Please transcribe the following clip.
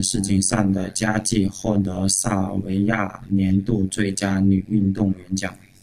世锦赛的佳绩获得塞尔维亚年度最佳女运动员奖。